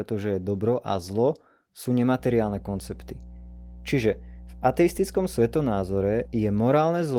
pretože dobro a zlo sú nemateriálne koncepty. Čiže v ateistickom svetonázore je morálne